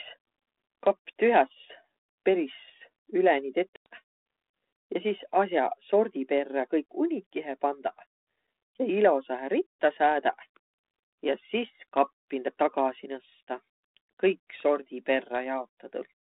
kapp tühäs peris üleni tetäq ja sis as'aq sordi perrä kõik unikihe pandaq ja ilosahe ritta säädäq ja sis kappi tagasi nõstaq, kõik sordi perrä jaotõdult.